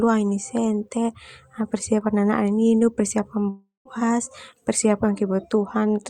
au ini senter, persiapkan nanaak nininuk, persiapkan boloas, persiapkan kebutuhan